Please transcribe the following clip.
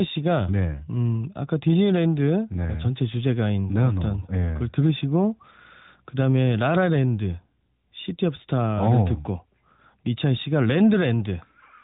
씨가 네. 음, 아까 디즈니랜드 네. 전체 주제가인 어떤 그걸 들으시고 그다음에 라라랜드 시티 업 스타를 오. 어. 듣고 이차희 씨가 랜드랜드